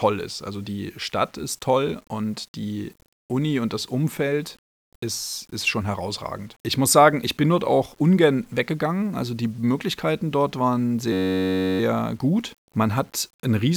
toll ist. Also die Stadt ist toll und die Uni und das Umfeld ist, ist schon herausragend. Ich muss sagen, ich bin dort auch ungern weggegangen. Also die Möglichkeiten dort waren sehr gut. Man hat ein